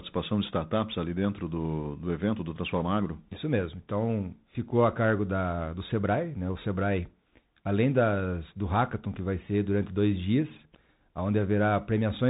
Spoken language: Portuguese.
participação de startups ali dentro do, do evento do Transforma Agro. Isso mesmo. Então, ficou a cargo da, do Sebrae. Né? O Sebrae, além das, do hackathon que vai ser durante dois dias, onde haverá premiações